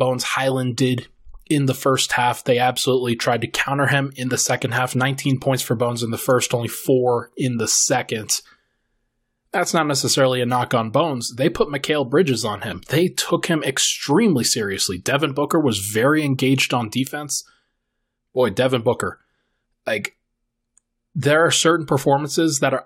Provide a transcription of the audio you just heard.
Bones Hyland did in the first half, they absolutely tried to counter him in the second half. 19 points for Bones in the first, only four in the second. That's not necessarily a knock on Bones. They put Mikal Bridges on him. They took him extremely seriously. Devin Booker was very engaged on defense. Boy, Devin Booker. Like, there are certain performances that are